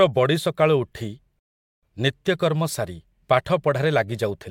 ବଡ଼ିସକାଳୁ ଉଠି, ନିତ୍ୟକର୍ମ ସାରି, ପାଠ ପଢ଼ାରେ ଲାଗିଯାଉଥିଲା